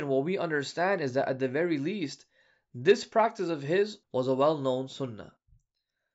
what we understand is that at the very least, this practice of his was a well known sunnah.